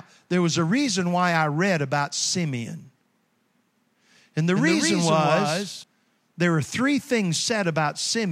there was a reason why I read about Simeon. And the reason was there are three things said about Simeon